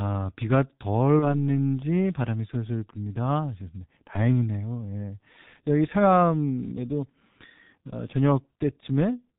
아, 비가 덜 왔는지 바람이 솔솔 붑니다. 하셨는데, 다행이네요. 예. 여기 상암에도 어, 저녁 때쯤에